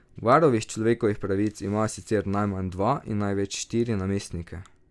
Varuh človekovih pravic ima sicer najmanj dva in največ štiri namestnike.